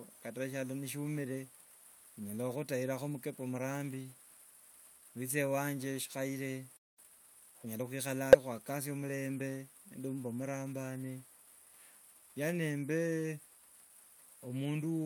kata shyalo nishumire nyala okhutairakho omukepe omurambi, wicha wanje shikhaire hunyala khwikhala khwakasi omurembe. yaani mbe omundu